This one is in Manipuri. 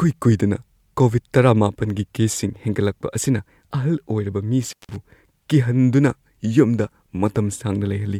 ꯀꯨꯏꯗꯅ ꯀꯣꯕꯤꯗ-꯱꯹ꯒꯤ ꯀꯦꯁꯁꯤꯡ ꯍꯦꯟꯒꯠꯂꯛꯄ ꯑꯁꯤꯅ ꯑꯍꯜ ꯑꯣꯏꯔꯕ ꯃꯤꯁꯤꯡꯕꯨ ꯀꯤꯍꯟꯗꯨꯅ ꯌꯨꯝꯗ ꯃꯇꯝ ꯁꯥꯡꯅ ꯂꯩꯍꯜꯂꯤ꯫